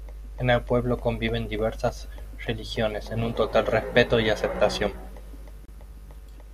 En el pueblo conviven diversas religiones en un total respeto y aceptación.